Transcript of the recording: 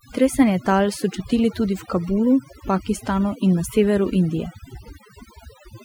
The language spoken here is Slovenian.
Tresenje tal so čutili tudi v Kabulu, Pakistanu in na severu Indije.